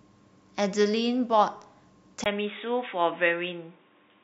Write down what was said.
Adilene bought Tenmusu for Verlyn